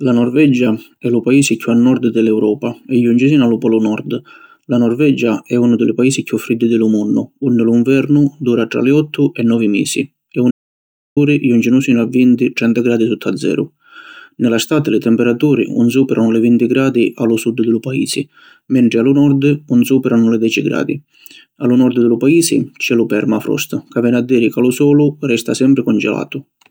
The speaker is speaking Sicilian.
La Norvegia è lu paisi chiù a nord di l’Europa e junci sinu a lu Polu Nord. La Norvegia è unu di li paisi chiù friddi di lu munnu unni lu nvernu dura tra li ottu e novi misi e unni temperaturi juncinu sinu a vinti - trenta gradi sutta zeru. Ni la stati li temperaturi ‘un superanu li vinti gradi a lu sud di lu paisi mentri a lu nord ‘un superanu li deci gradi. A lu nord di lu paisi c’è lu Permafrost ca veni a diri ca lu solu resta sempri congelatu.